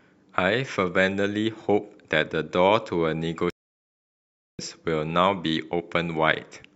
I fervently hope that the door to a negotiated will now be opened wide